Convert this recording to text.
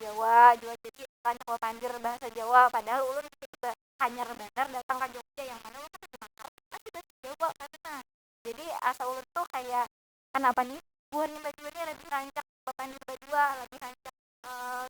jawa jua, jadi rancak bapandir bahasa jawa. Padahal ulun di situ hanyar banar datang ka jogja, yang mana ulun katapi mangarti masih bahasa jawa kaytu nah. Jadi asa ulun tu kaya, kanapa nih buhannya badua nih labih rancak bapandir badua, labih rancak